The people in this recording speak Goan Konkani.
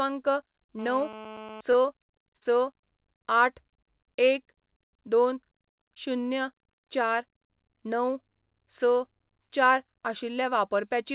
क्रमांक णव, स, स, आठ, एक, दोन, शुन्य, चार, णव, स, चार आशिल्ल्या वापरप्याची